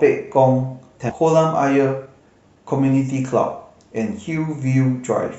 Pek Kong Kolam Ayer Community Club and Hillview Drive